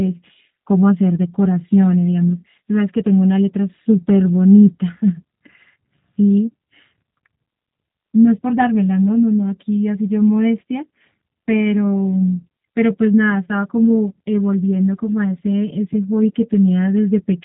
es cómo hacer decoraciones, digamos. Tú sabes que tengo una letra súper bonita, ¿sí? No es por dármela, no, no, no, aquí así yo modestia pero, pero pues nada, estaba como eh, volviendo como a ese, ese hobby que tenía desde